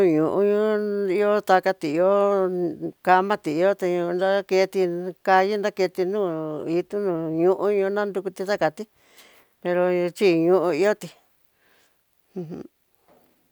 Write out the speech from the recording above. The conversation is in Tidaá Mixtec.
niónn ihó takati ihó kamati ihó naketi kaya keti ño'ó ito no'o ñoo ño nanrukuti takati pero xhino ihoté uj.